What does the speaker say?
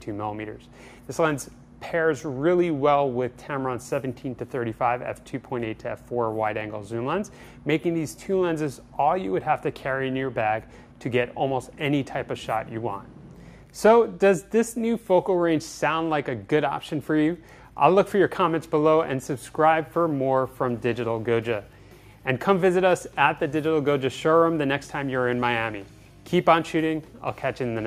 millimeters. This lens pairs really well with Tamron 17 to 35 f2.8 to f4 wide angle zoom lens, making these two lenses all you would have to carry in your bag to get almost any type of shot you want. So does this new focal range sound like a good option for you? I'll look for your comments below and subscribe for more from Digital Goja. And come visit us at the Digital Goja showroom the next time you're in Miami. Keep on shooting, I'll catch you in the